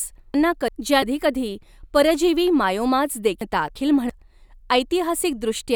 ज्यांना कधीकधी परजीवी मायोमाज् देखील म्हणतात, ऐतिहासिकदृष्ट्या